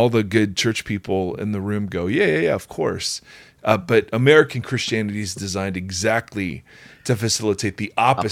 the good church people in the room go, yeah, yeah, yeah, of course. Uh, but American Christianity is designed exactly to facilitate the opposite,